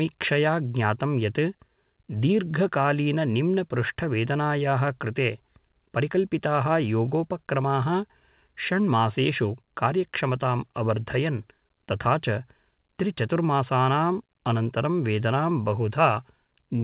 ज्ञातं यत्, दीर्घकालीननिम्नपृष्ठवेदनायाः कृते परिकल्पिताः योगोपक्रमाः षण्मासेषु कार्यक्षमताम् अवर्धयन्, तथा च त्रिचतुर्मासानाम् अनन्तरं वेदनां बहुधा